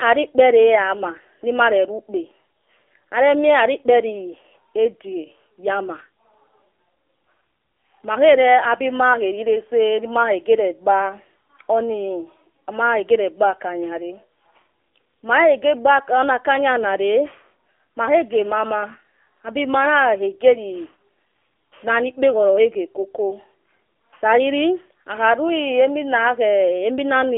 anukpereya ma nimarerukpe aremi erukpere edie yama makhe ne abi marakhe rirese marage regba oni marage regbankanya re mahege baronakanyanare makhege mama abimarakhegerinani ikpegorokhe ghekoko rariri akarue eminakhe